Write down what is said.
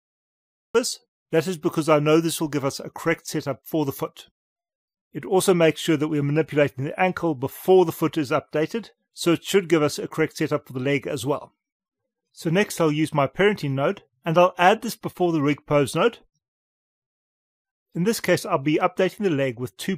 solvers. That is because I know this will give us a correct setup for the foot. It also makes sure that we are manipulating the ankle before the foot is updated, so it should give us a correct setup for the leg as well. So next I'll use my parenting node, and I'll add this before the rig pose node. In this case I'll be updating the leg with two